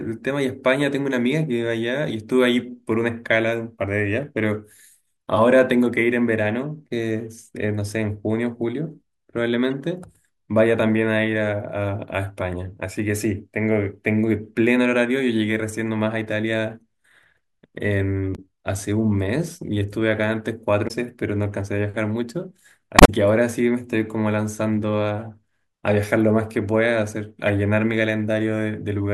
tema. Y España, tengo una amiga que vive allá y estuve ahí por una escala de un par de días, pero ahora tengo que ir en verano, que es, eh, no sé, en junio, julio, probablemente. Vaya también a ir a, a- a España. Así que sí, tengo, tengo pleno horario. Yo llegué recién nomás a Italia em, hace un mes y estuve acá antes cuatro meses, pero no alcancé a viajar mucho. Así que ahora sí me estoy como lanzando a, a viajar lo más que pueda, a, hacer, a llenar mi calendario de, de